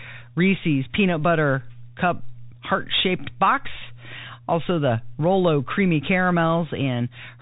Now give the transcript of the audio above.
Reese's peanut butter cup heart shaped box, also the Rolo creamy caramels and